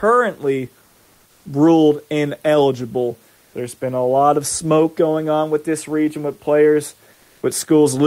currently ruled ineligible. There's been a lot of smoke going on with this region with players, with schools